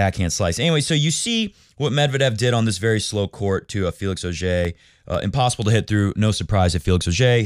backhand slice. Anyway, so you see what Medvedev did on this very slow court to a uh, Felix Auger. Uh, impossible to hit through. No surprise if Felix Auger